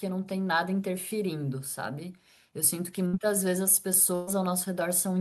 não tem nada interferindo, sabe? Eu sinto que muitas vezes as pessoas ao nosso redor são